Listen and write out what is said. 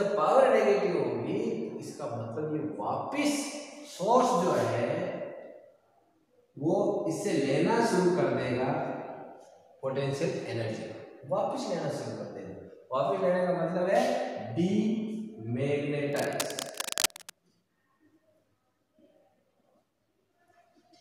जब power negative होगी तो इसका मतलब ये वापस सोर्स जो है वो इससे लेना शुरू कर देगा पोटेंशियल एनर्जी वापस लेना शुरू कर देगा वापस लेने का मतलब है डी मैग्नेटाइज